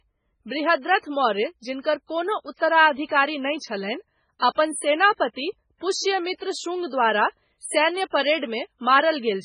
बृहद्रथ मौर्य जिनकर कोनो उत्तराधिकारी नहि छलनि, अपन सेनापति पुष्यमित्र शुंग द्वारा सैन्य परेडमे मारल गेल